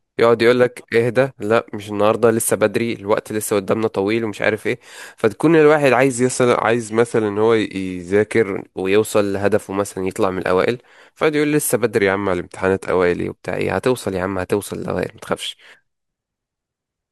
يقعد يقول لك اهدى لا مش النهارده لسه بدري الوقت لسه قدامنا طويل ومش عارف ايه فتكون الواحد عايز يسأل عايز مثلا ان هو يذاكر ويوصل لهدفه مثلا يطلع من الاوائل فيقعد يقول لسه بدري يا عم على الامتحانات اوائل وبتاع ايه هتوصل يا عم هتوصل الاوائل ما تخافش